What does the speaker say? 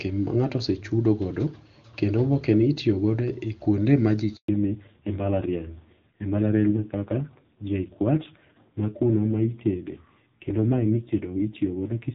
ma ng'ato ose chudo godo. Kendo oboke ni itiyogodo e kwonde ma ji chieme e mbalariany. E mbalariany ma kaka JKUAT ma kuno ma itede kendo ma ema itedo itiyogo